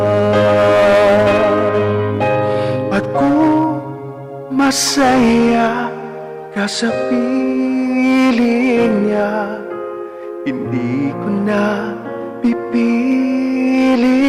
At kung masaya ka sa piling niya Hindi ko na pipilit